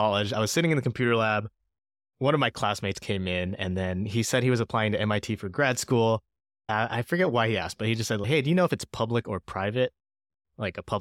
college. I was sitting in the computer lab. One of my classmates came in and then he said he was applying to MIT for grad school. I, I forget why he asked, but he just said, Hey, do you know if it's public or private? Like a public